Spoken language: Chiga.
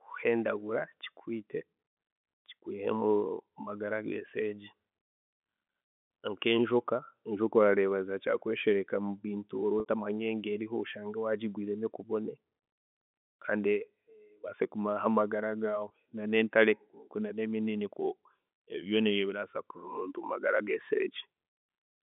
kukuhendagura kikwiite kikwiihe omumagara gensi egi, nk'enjoka, enjoka orareeba zirakira kweshereka mubintu oraba otamanyire ngu eriho oshange wagigwiireho ekubone kandi ebaase kumaraho amagara gaawe, na nentare ebyo bikooko ebinene nikwe okwe, ebyo byoona birabaasa kukwiiha omumagara gensi egi.